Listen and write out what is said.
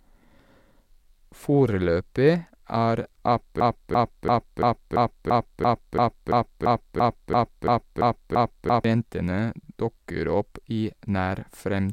Foreløpig er Apple konkurrentene dukker opp i nær